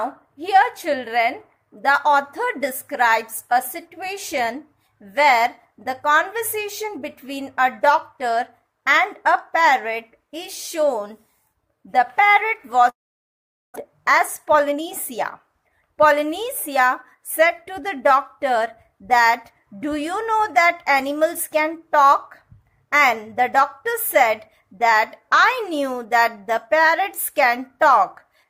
here, children, the author describes a situation where the conversation between a doctor and a parrot is shown. The parrot was as Polynesia. Polynesia said to the doctor that, Do you know that animals can talk? And the doctor said that I knew that the parrots can talk.